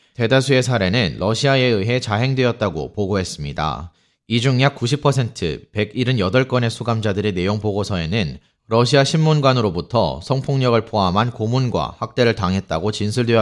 대다수의 사례는 러시아에 의해 자행되었다고 보고했습니다. 이중약90% 178건의 수감자들의 내용 보고서에는 러시아 신문관으로부터 성폭력을 포함한 고문과 학대를 당했다고 진술되어